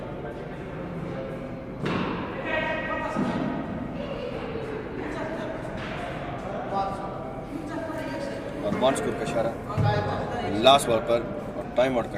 और वन का इशारा लास्ट बॉल पर टाइम आउट का